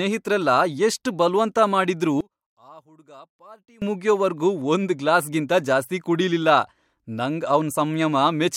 ಸ್ನೇಹಿತ್ರೆಲ್ಲ ಎಷ್ಟ್ ಬಲ್ವಂತ ಮಾಡಿದ್ರೂ ಆ ಹುಡ್ಗ ಪಾರ್ಟಿ ಮುಗ್ಯೋವರ್ಗೂ ಒಂದ್ ಗ್ಲಾಸ್ಗಿಂತ ಜಾಸ್ತಿ ಕುಡೀಲಿಲ್ಲ, ನಂಗ್ ಅವ್ನ್ ಸಂಯಮ ಮೆಚ್ಗೆ